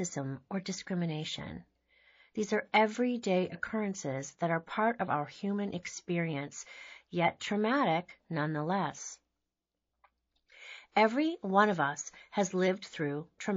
or discrimination. These are everyday occurrences that are part of our human experience, yet traumatic nonetheless. Every one of us has lived through